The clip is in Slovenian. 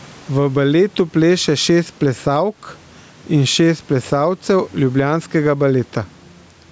V baletu pleše šest plesalk in šest plesalcev ljubljanskega Baleta.